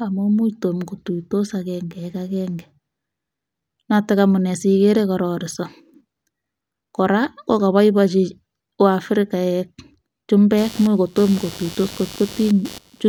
kaboiboichi eng agenge. noto amune si kere karariso .kora o much kaboichi waafrikek chumbek amu much ko tom kokere kotuitos kotiny